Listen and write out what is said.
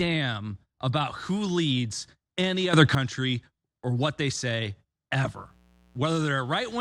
damn about who leads any other country or what they say ever. Whether they're right